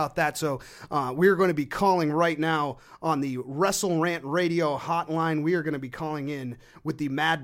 about that. So uh, we're going to be calling right now on the Wrestle Rant Radio hotline. We are going to be calling in with the Mad